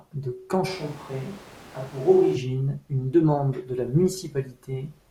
de Canchomprez a pour origine une demande de la municipalité